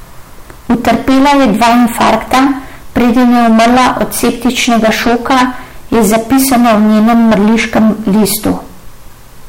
Utrpela je dva infarkta, preden je umrla od septičnega šoka, je zapisano v njenem mrliškem listu.